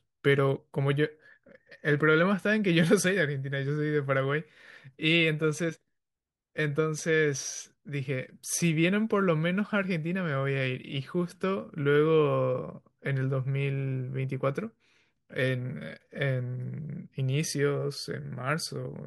Pero como yo, el problema está en que yo no soy de Argentina, yo soy de Paraguay. Y entonces, entonces dije, si vienen por lo menos a Argentina, me voy a ir. Y justo luego, en el dos mil veinticuatro en, en inicios, en marzo,